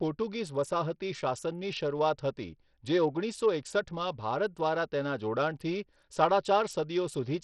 Portuguese વસાહતી શાસનની શરૂઆત હતી જે ઓગણીસસો એકસઠમાં ભારત દ્વારા તેના જોડાણ સુધી સાડા ચાર સદીઓ સુધી